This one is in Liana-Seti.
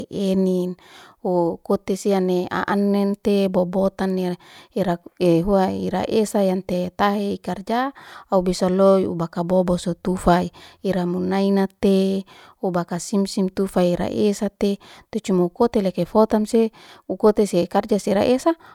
ennin ho kote sian ne aan'nente bobotan nera irak ehua ira esa yang te tahe karja au bisa loe ubaka bobo sotufai ira munai na te ubaka sim sim tufai ira esa te te cuma kote le keifotam se u kota se karja sera esa